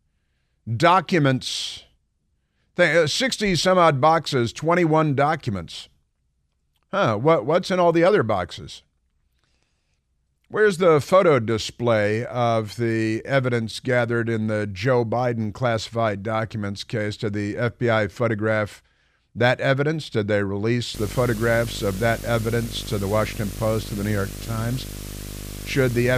documents uh, 60 some odd boxes, 21 documents. Huh, what, what's in all the other boxes? Where's the photo display of the evidence gathered in the Joe Biden classified documents case? Did the FBI photograph that evidence? Did they release the photographs of that evidence to the Washington Post, to the New York Times? Should the